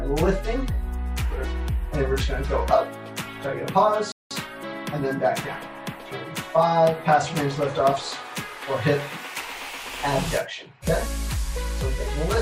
lifting and we're just gonna go up. So I get a pause and then back down. five pass range liftoffs or hip abduction, okay? So we're gonna